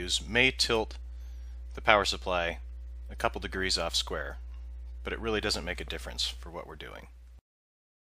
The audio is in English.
use may tilt the power supply a couple degrees off square, but it really doesn't make a difference for what we're doing.